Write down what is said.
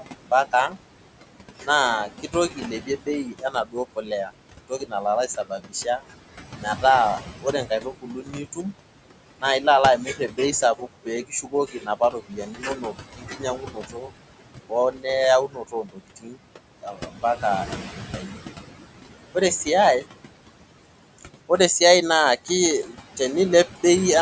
ambakaa aang na kitoki ailepie bei enaduo polea metaa ore nkaitubulu nitum na ilo amir tebimei sapuk nikishukoki nkaitubulu oneyaunonoto ontokitin emukunda ino ore si aai na tenilep bei